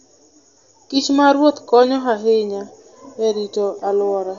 kich ma ruoth konyo ahinya e rito alwora.